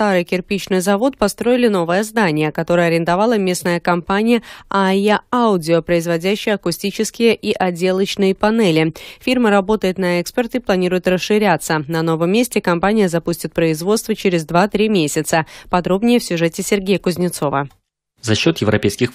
старый кирпичный завод, построили новое здание, которое арендовала местная компания АЯ Аудио, производящая акустические и отделочные панели. Фирма работает на экспорт и планирует расширяться. На новом месте компания запустит производство через 2-3 месяца. Подробнее в сюжете Сергея Кузнецова. За счет европейских